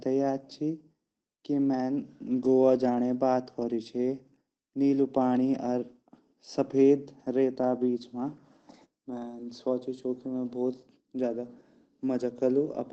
याद ची की मैन गोवा जाणे बात कोरी छे नीलू पाणी अर सफ़ीद रेता बीच मा मैन सोची छौ की मैं भोत ज़्यादा मजा करलु